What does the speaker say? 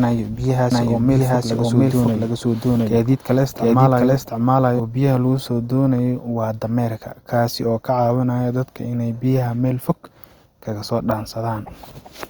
biyahaas oo mel fog lagasoo doonayo gaadidka la isticmayo oo biyaha lagusoo donayo waa dameerka kaasi oo kacaawinayo dadka biyaha meel fog in aay kagasoo dansadaan.